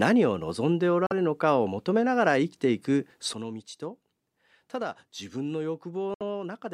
何を望んでおられるのかを求めながら生きていくその道とただ自分の欲望の中